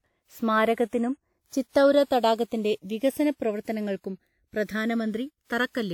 സ്മാരകത്തിനും ചിത്തൌര തടാകത്തിന്റെ വികസന പ്രവർത്തനങ്ങൾക്കും പ്രധാനമന്ത്രി തറക്കല്ലിട്ടു